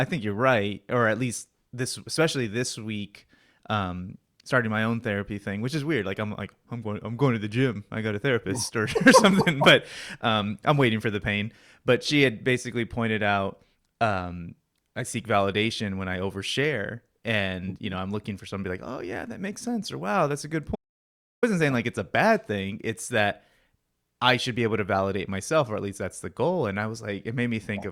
think you're right, or at least this, especially this week, um, starting my own therapy thing, which is weird. Like I'm like I'm going I'm going to the gym. I got a therapist or, or something, but um, I'm waiting for the pain. But she had basically pointed out um, I seek validation when I overshare, and you know I'm looking for somebody like oh yeah that makes sense or wow that's a good point. wasn't saying like it's a bad thing. It's that I should be able to validate myself, or at least that's the goal. And I was like, it made me think of